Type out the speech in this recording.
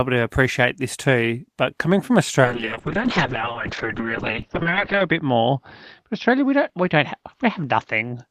able to appreciate this too. But coming from Australia, we don't have our own food really. America a bit more, but Australia we don't we don't have, we have nothing,